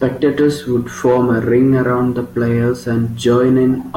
Spectators would form a ring around the players and join in